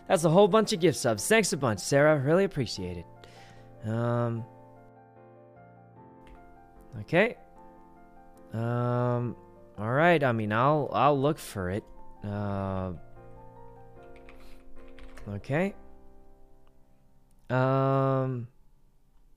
that's a whole bunch of gift subs. Thanks a bunch, Sarah. Really appreciate it. Um, Okay. Um, all right. I mean, I'll I'll look for it. Uh, okay. Um,